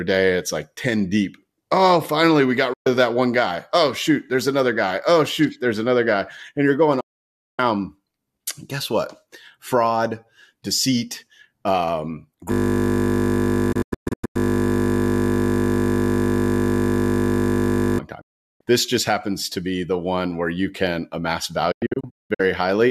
day. It's like ten deep. Oh, finally, we got of that one guy. Oh, shoot, there's another guy. Oh, shoot, there's another guy. And you're going down. Guess what? Fraud, deceit, um, long time. This just happens to be the one where you can amass value very highly